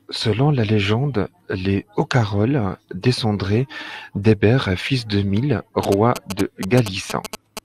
Selon la légende, les O'Carroll descendraient d'Eber, fils de Mile, roi de Galice.